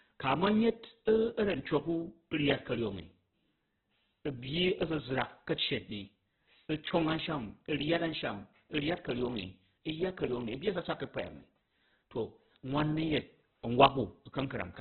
ka ma̱n yetu ara̱ntyok u̱ ryat ka̱ryong u̱ byyi a̱zuzrak ka̱cet ru u̱ cong a̱nsham, u̱ ryat a̱nsham u̱ ryat ka̱ryong, u̱byyi a̱tsa̱tsak ka̱kpyang ni to wan na̱ yet a̱ngwak u u̱ ka̱nkrang